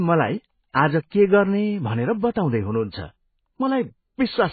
मलाई आज के गर्ने भनेर बताउँदै हुनुहुन्छ। मलाई विश्वासै